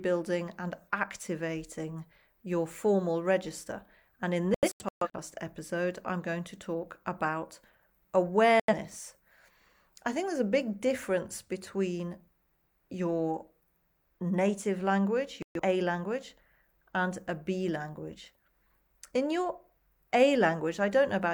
building, and activating your formal register. And in this podcast episode, I'm going to talk about awareness. I think there's a big difference between your native language, A language, and a B language in your a language, I don't know about